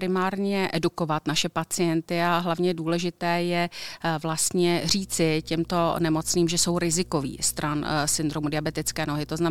primárně edukovat naše pacienty a hlavně důležité je eh, vlastně říci těmto nemocným, že jsou rizikový stran syndromu diabetické nohy. To